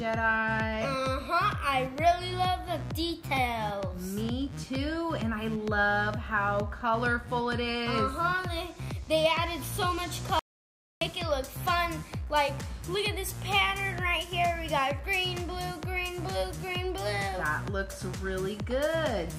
Jedi. Uh-huh, I really love the details. Me too, and I love how colorful it is. Uh-huh, they added so much colors make it look fun. Like, look at this pattern right here. We got green, blue, green, blue, green, blue. That looks really good.